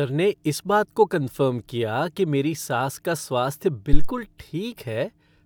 ने इस बात को कनफ़र्म किया कि मेरी सास का स्वास्थ्य बिलकुल ठीक है